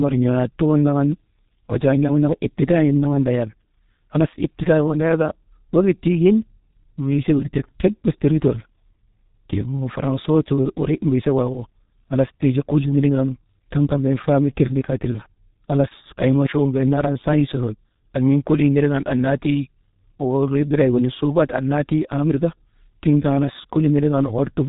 ner n̰aat tuŋ naŋan jaa naŋ yaŋ iptidaayin naŋan, halas iptidaayii wandayaka, wegit tiigin meese wir tek bes tindrii teri, tiigu faransawa ti wir mesek wak, tii jaa bee kolii niniŋaanu kaŋ kaa bee fahan kirndi kaatir ka, halas kay machun bee naran saysa sun mii kolii niniŋan annaa ti woo giray wenin suubat annaa tii, aa wir ka tiŋ ka halas kolii niniŋan hor